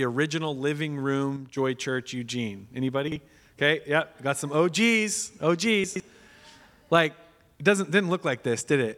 original living room Joy Church Eugene. Anybody? Okay, yep, got some OGs, OGs. Like, it doesn't didn't look like this, did it?